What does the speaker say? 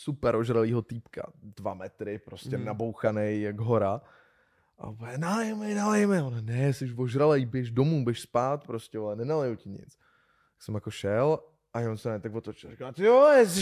super ožralýho týpka. Dva metry, prostě mm. nabouchaný jak hora. A úplně, nalej mi, nalej mi. Ona, ne, jsi ožralý, běž domů, běž spát, prostě, ale nenaleju ti nic. Tak jsem jako šel a on se ne, tak otočil. Říká, ty jo, jsi